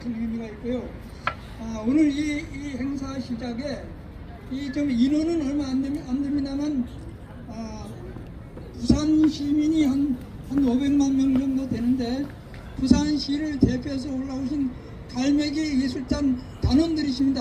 큰 의미가 있고요. 아, 오늘 이, 이 행사 시작에 이 좀 인원은 얼마 안 됩니다만 시민이 한, 한 500만 명 정도 되는데 부산시를 대표해서 올라오신 갈매기 예술단 단원들이십니다.